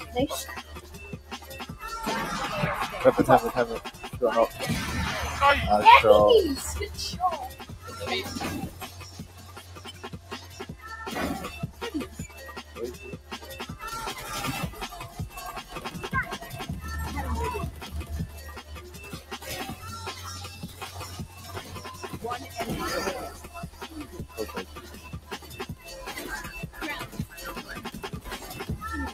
Heaven, heaven, heaven. not. Nice. Nice